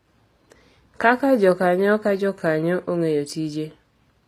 Kaka jokanyo ka jokanyo ong’eyo tije